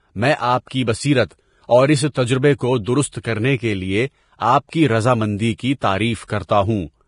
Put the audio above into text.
میں آپ کی بصیرت اور اس تجربے کو درست کرنے کے لئے آپ کی رضا مندی کی تعریف کرتا ہوں